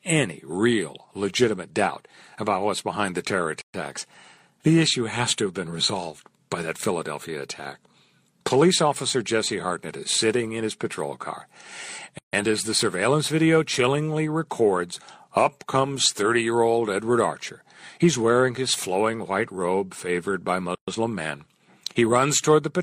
any real legitimate doubt about what's behind the terror attacks, the issue has to have been resolved by that Philadelphia attack. Police officer Jesse Hartnett is sitting in his patrol car, and as the surveillance video chillingly records, up comes 30 year old Edward Archer. He's wearing his flowing white robe favored by Muslim men. He runs toward the